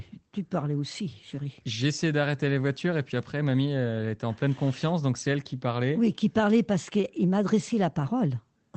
tu parlais aussi, chérie. J'essayais d'arrêter les voitures et puis après, mamie, elle était en pleine confiance, donc c'est elle qui parlait. Oui, qui parlait parce qu'il m'a la parole.